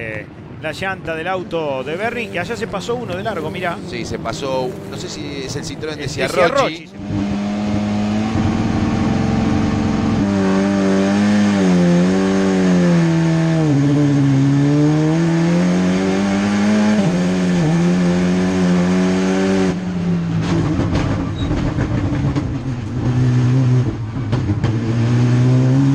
la llanta del auto de Berry. y allá se pasó uno de largo, mira. Sí, se pasó, no sé si es el Citroën de Ciarrochi.